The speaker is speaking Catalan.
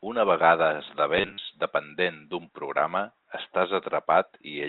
Una vegada esdevens dependent d'un programa, estàs atrapat i